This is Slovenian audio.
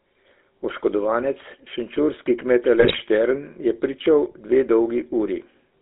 Oškodovanec, šenčurski kmet Aleš Štern, je pričal dve dolgi uri.